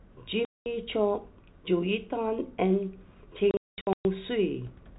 Jimmy Chok Joel Tan and Chen Chong Swee